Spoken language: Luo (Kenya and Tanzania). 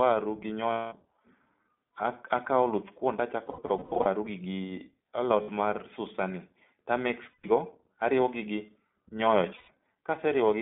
waru gi nyoyo, akawo oluthkuon to achako toyogo waru gi alot mar susani to a mix gigo ariwo gi nyoyocha. Ka aseriwo